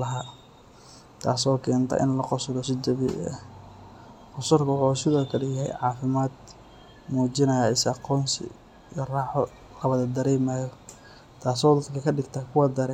lahaa, taasoo keenta in la qoslo si dabiici ah. Qosolku wuxuu sidoo kale yahay calaamad muujinaysa is-aqoonsi iyo raaxo la wada dareemayo, taasoo dadka ka dhigta kuwo